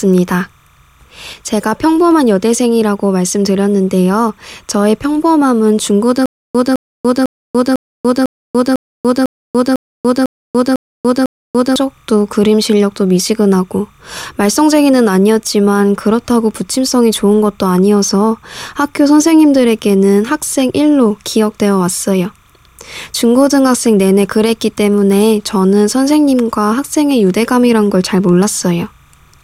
들었습니다. 제가 평범한 여대생이라고 말씀드렸는데요. 저의 평범함은 중고등학생 성적도 그림 실력도 미지근하고 말썽쟁이는 아니었지만 그렇다고 붙임성이 좋은 것도 아니어서 학교 선생님들에게는 학생 1로 기억되어 왔어요. 중고등학생 내내 그랬기 때문에 저는 선생님과 학생의 유대감이란 걸 잘 몰랐어요.